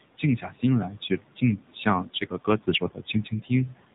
静下心来，去静像这个歌词说的“轻轻听”，